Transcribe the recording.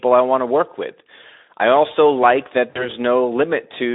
I want to work with. I also like that there's no limit to